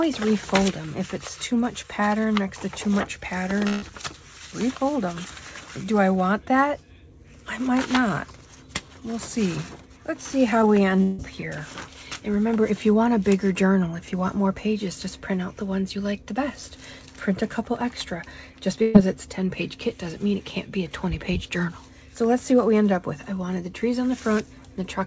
always refold them. If it's too much pattern next to too much pattern, refold them. Do I want that? I might not. We'll see. Let's see how we end here. And remember, if you want a bigger journal, if you want more pages, just print out the ones you like the best. Print a couple extra. Just because it's a 10 page kit doesn't mean it can't be a 20 page journal. So let's see what we end up with. I wanted the trees on the front and the truck